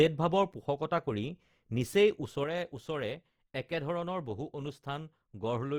জেদ ভাবৰ পোষকতা কৰি নিচেই ওচৰে ওচৰে একেধৰণৰ বহু অনুষ্ঠান গঢ়